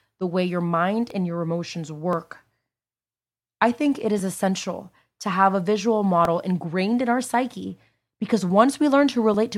the way your mind and your emotions work. I think it is essential to have a visual model ingrained in our psyche because once we learn to relate